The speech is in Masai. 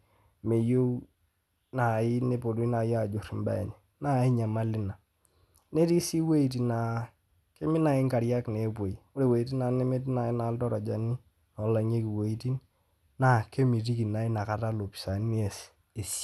meyeu naii nepo naii duo aajurr imbaa enye, naa inyamali ina, netii sii wejitin naaa kemit naii inkarriak nepoi, ore wejitin naa neetii naa iltarajani olang'ieki wejitin naa kemitiki naa inakata lopisaani meas